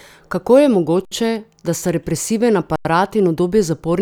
Kako je mogoče, da sta represiven aparat in udobje zapornikov